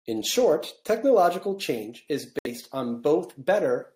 In short, technological change is based on both better